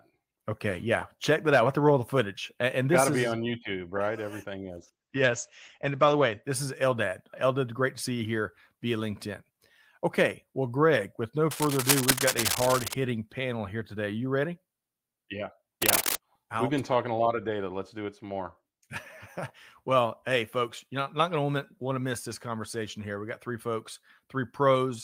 Okay, yeah, check that out. What the roll the footage, and, and this gotta be on YouTube, right? Everything is. yes, and by the way, this is Eldad. Eldad, great to see you here via LinkedIn. Okay. Well, Greg, with no further ado, we've got a hard hitting panel here today. You ready? Yeah. Yeah. Out. We've been talking a lot of data. Let's do it some more. well, hey, folks, you're not, not going to want to miss this conversation here. We got three folks, three pros